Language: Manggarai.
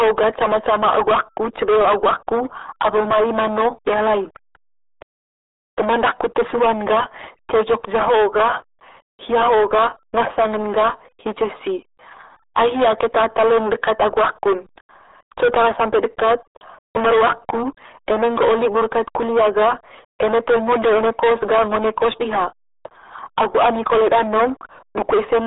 ho gah cama cama agu aku ce beo agu aku awo mai mano, bealaing. Teman daku te suan gah ce jogja ho gah hia ho'o gah ngasang ne gah hi jesi, ai hia keta ata leng dekat agu aku'n. Co tara sampe dekat pengaru aku eme nggo'o libur kat kulia gah eme toe ngoende one kos gah ngo one kos diha. Agu ami kole danong duku